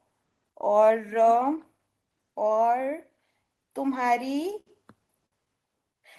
और अ, और तुम्हारी